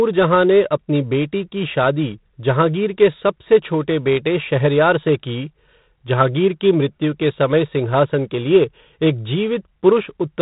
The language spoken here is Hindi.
नूरजहाँ ने अपनी बेटी की शादी जहाँगीर के सबसे छोटे बेटे शहरयार से की, जहाँगीर की मृत्यु के समय सिंहासन के लिए एक जीवित पुरुष